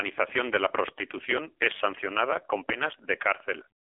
organización de la prostitución es sancionada con penas de cárcel.